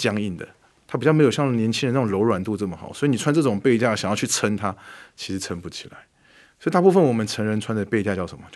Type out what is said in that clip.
僵硬的。它比较没有像年轻人那种柔软度这么好，所以你穿这种背架想要去撑它，其实撑不起来。所以大部分我们成人穿的背架叫什么？